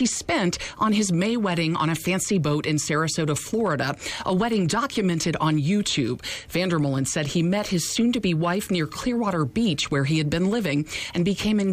he spent on his May wedding on a fancy boat in Sarasota, Florida, a wedding documented on YouTube. Vandermolen said he met his soon to be wife near Clearwater Beach, where he had been living, and became